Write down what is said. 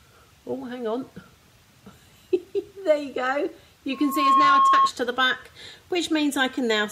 Oh, hang on. there you go. You can see is now attached to the back, which means I can now